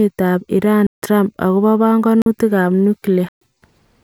emet ab Iran Trump akoboo panganutikab nuklia